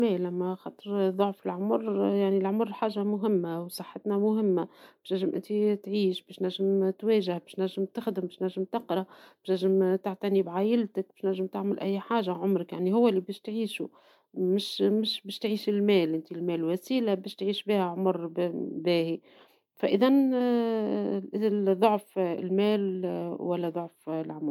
المال لما ، خاطر ضعف العمر يعني العمر حاجة مهمة وصحتنا مهمة ، باش تنجم انتي تعيش باش تنجم تواجه ، باش تنجم تخدم ،باش تنجم تقرى ، باش تنجم تعتني بعايلتك ، تنجم تعمل أي حاجة ، عمرك يعني هو لي باش تعيشو مش باش تعيش المال ، المال وسيلة باش تعيش بيها عمر باهي ، فاذا ضعف المال ولا ضعف العمر.